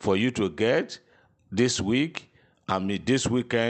for you to get this week, I mean this weekend,